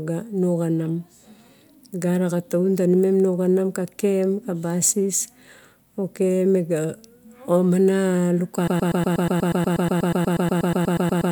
nokanam. Gara xagaton taniem no kanam ka kam a busese, okay memo omana lakara tata